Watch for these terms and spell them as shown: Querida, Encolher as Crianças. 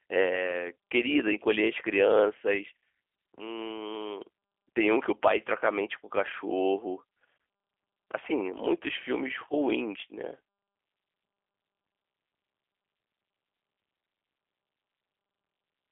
é, Querida, Encolher as Crianças, hum, tem um que o pai troca a mente com o cachorro. Assim, muitos filmes ruins, né?